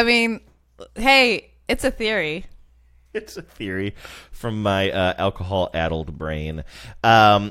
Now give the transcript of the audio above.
mean, hey, it's a theory. It's a theory from my uh, alcohol-addled brain. Um,